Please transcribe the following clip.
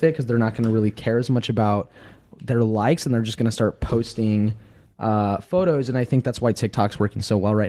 it because they're not going to really care as much about their likes and they're just going to start posting uh, photos, and I think that's why TikTok's working so well right